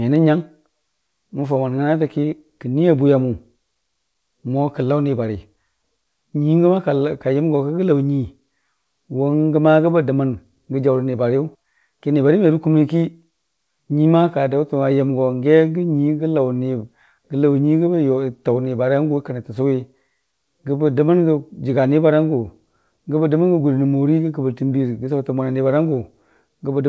menən nyang mənfaʊmomən nəngnga naatəki kən nii a bwi yarmʊ mo kən laʊ nibari nyuii gəma ka yəm go kəgə laʊnyuii wʊnigəma bəgə dəməni gə jaʊrə nibariyʊ ki nibarimerə kumnii ki nyuii ka daʊtən ayəmgo n'ge gən nyuii gəlaʊ niyʊ gə laʊ nyuii bəgə laʊ taʊ nibarangʊ kani. təsʊwi, gəbə dəmən gə jəga nibarangʊ, gəbə dəmən gə gun rə morii gə kəbəltən biir gə saʊtən mwana nibaran gʊ.